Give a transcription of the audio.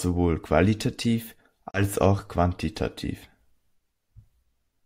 sowohl qualitativ als auch quantitativ.